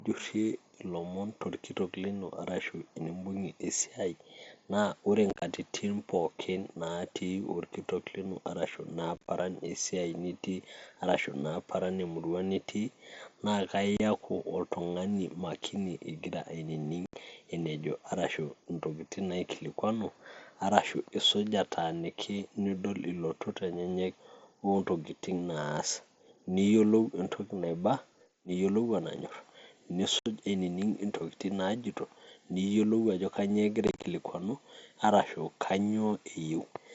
enjurrore ilomon torkitok lino ashu enibugie esiaaai naa ore inkatitin pooki naati orkitok lino arashu naa paran esiaai nitii naa iyaku oltung'ani makini igira ainining' enejo ashu intokitin naikilikuanu, nitaaniki niyiolou intokitin naas niyiolou enaiba wenanyor, niyiolou ajo kainyoo egira aikiluanu arashu kainyoo eyieu